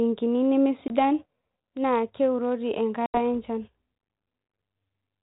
nemesidan naa keurori enkata enchan